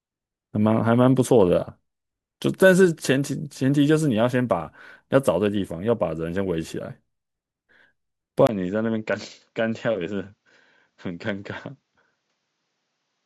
还蛮还蛮不错的啊就但是前提前提就是你要先把要找对地方，要把人先围起来，不然你在那边干 干跳也是很尴尬。